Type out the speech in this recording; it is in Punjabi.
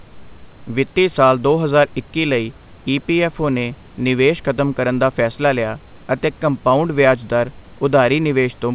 ਵਿੱਤੀ ਸਾਲ ਦੋ ਹਜ਼ਾਰ ਇੱਕੀ ਲਈ ਈਪੀਐਫਓ ਨੇ ਨਿਵੇਸ਼ ਖਤਮ ਕਰਨ ਦਾ ਫੈਸਲਾ ਲਿਆ ਅਤੇ ਕੰਪਾਊਂਡ ਵਿਆਜ ਦਰ ਉਧਾਰੀ ਨਿਵੇਸ਼ ਤੋਂ